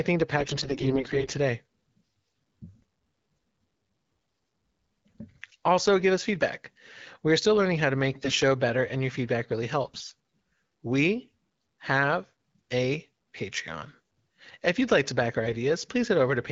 anything to patch into the game we created today. Also, give us feedback. We are still learning how to make this show better, and your feedback really helps. We have a Patreon. If you'd like to back our ideas, please head over to